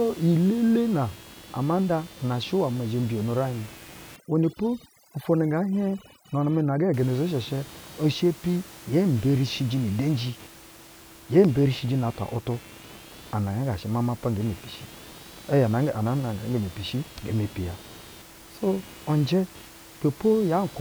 gana ata, iyi elene na ama nda na shɛ iwɛ maa i zhɛ mbiyono uraiŋ mu, iwɛnɛpo ofwo na nga hieŋ na-amɛ ana ga aganaze. Shun shɛ, ee shepi ee mebrishiji nu udenji, yee mberishija na-atwa a’wuta ana nga nga shɛ ma mapa nge mepi shi, eye, anaana nge nge mepishi nge mepi ya. Nu gana at uŋjɛ, ibɛ po ya yaa